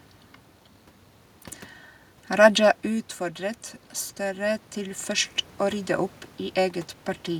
Raja utfordret Støre til først å rydde opp i eget parti.